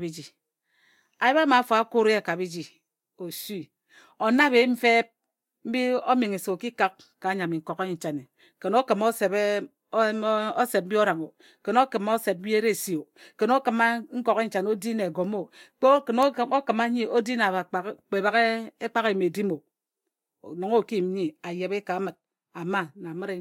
biji. A yip ama afo a kut ye ka biji. O sui o nabhe eyim feep mbi o menghe se o ki kak ka nnyam i nkok i nchane. Kǝn o kǝma osep mbi orang o, kǝn o kǝma nkoki nchane o di na egome o o kǝn o kǝma kpe nnyi o di na kpe baghe ekpak eyim-edim o nong o ki yim nnyi a yebhe ka amǝt ama na amǝti